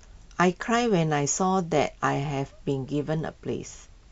I cried when I saw that I had been given A place